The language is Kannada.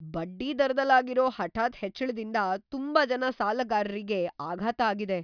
ಬಡ್ಡಿದರದಲ್ ಆಗಿರೋ ಹಠಾತ್ ಹೆಚ್ಳದಿಂದ ತುಂಬಾ ಜನ ಸಾಲಗಾರ್ರಿಗೆ ಆಘಾತ ಆಗಿದೆ.